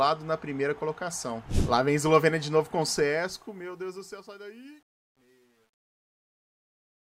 na primeira colocação. Lá vem Eslovênia de novo com o Sesco. Meu Deus do céu, sai daí! Meu Deus do céu, bateu no goleiro